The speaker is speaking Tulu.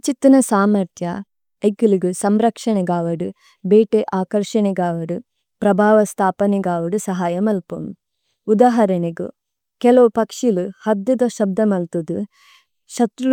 ഛിഥ്ന സമര്ഥ്യ, ഐഗിലിഗു സമ്രക്ശനേഗവദു, ബേതേഅകര്ശേനേഗവദു, പ്രഭവ സ്തപനേഗവദു സഹയമല്പുനു। ഉദഹരനിഗു, കേലേവോന്ജി പക്സിലു ഹദ്ദുദ ശബ്ദമല്തദു, ശത്രുലുനു